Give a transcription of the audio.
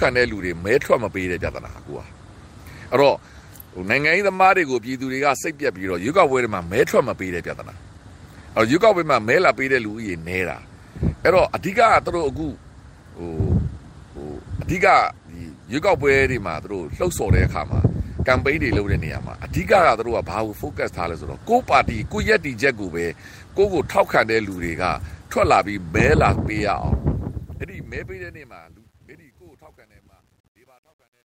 ံတဲ့လူတွေမဲထွက်မပေးတဲ့ကြတနာကိုကအဲ့တော့ဟိုနိုင်ငံရေးသမားတွေကိုပြည်သူတွေကစိတ်ပြက်ပြီးတော့ရွေးကောက်ပွဲတွေမှာမဲထွက်မပေးတဲ့ကြတနာအဲ့တော့ရွေးကောက်ပွဲမှာမဲလာပေးတဲ့လူကြီးနေတာအဲ့တော့အဓိကကသူတို့အခုဟိုဟိုအဓိကဒီရွေးကောက်ပွဲတွေမှာသူတို့လှုပ်ဆော်တဲ့အခါမှာကမ်ပိန်းတွေလုပ်တဲ့နေရာမှာအဓိကကသူတို့ကဘာကို focus ထားလဲဆိုတော့ကိုပါတီကိုရက်တီချက်ကိုပဲကိုကိုထောက်ခံတဲ့လူတွေက ထွက်လာပြီးမဲလာပေးရအောင်အဲ့ဒီမဲပေးတဲ့နေ့မှာလူအဲ့ဒီကိုယ်ထောက်ခံတဲ့မှာလေဘာထောက်ခံတဲ့လ